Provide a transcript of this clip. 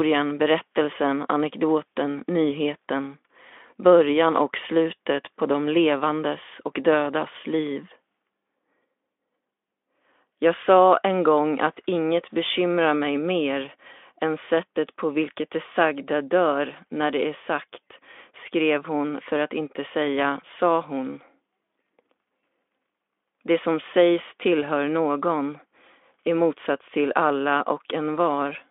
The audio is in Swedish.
berättelsen, anekdoten, nyheten början och slutet på de levandes och dödas liv. Jag sa en gång att inget bekymrar mig mer än sättet på vilket det sagda dör när det är sagt, skrev hon för att inte säga sa hon. Det som sägs tillhör någon, i motsats till alla och envar.